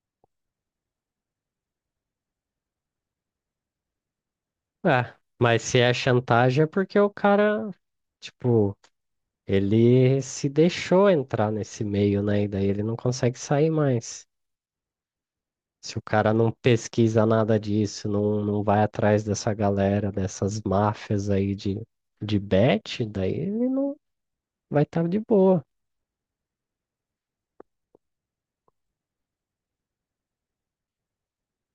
É, mas se é chantagem é porque o cara, tipo, ele se deixou entrar nesse meio, né? E daí ele não consegue sair mais. Se o cara não pesquisa nada disso, não, não vai atrás dessa galera, dessas máfias aí de, de bet, daí ele não vai estar de boa.